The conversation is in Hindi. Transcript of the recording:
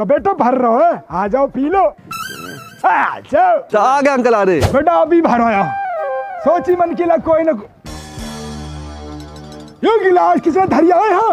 तो बेटा भर रहो है हाँ। आ जाओ पी लो आ गए अंकल आ रहे बेटा अभी बाहर आया सोची मन की कोई ना को... गिलास किसने धरिया है यहाँ